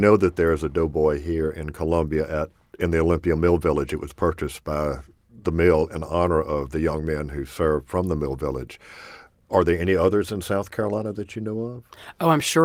know that there is a doughboy here in Columbia, at in the Olympia Mill Village. It was purchased by the mill in honor of the young men who served from the mill village. Are there any others in South Carolina that you know of? Oh, I'm sure